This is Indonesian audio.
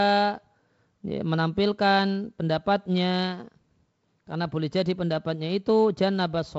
Ya, menampilkan pendapatnya karena boleh jadi pendapatnya itu janabah